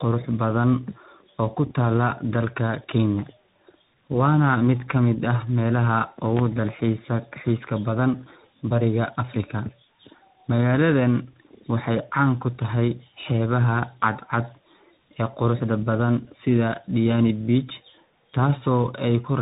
qurux badan oo kutala dalka kenya, wana melaha ogu dalxiska badan bariga africa, magaladan waxee can kutahay xebaha cad cad ee quruxda badan sitha Deani bich tas oo ee ku